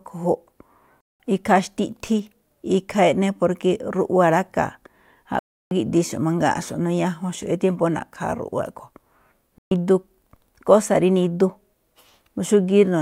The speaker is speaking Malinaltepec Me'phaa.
mbu̱júꞌ. Ikhaa xtiꞌthin, ikhaa eꞌne porke ruꞌwa i̱ráka̱a̱, nu̱gíꞌdi̱ínxo̱ꞌ mangáa̱nxo̱ꞌ nu̱ñajunxo̱ꞌ rí tiémpo̱ rí na̱ꞌkha̱a̱ rúꞌwa a̱ꞌkhue̱n, nidu, kósa̱ rí nidu, xúgíí rí